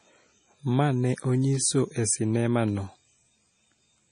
Ma ne onyiso e sinema no